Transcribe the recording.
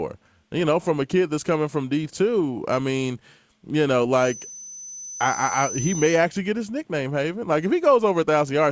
more. You know, from a kid that's coming from D two. I mean, you know, like I, I, I, he may actually get his nickname Haven. Like if he goes over a thousand yards,